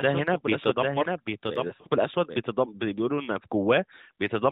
الأسود الثقب الأسود ده هنا بيتدمر الثقب الأسود بيتدمر بيقولوا إن في جواه بيتدمر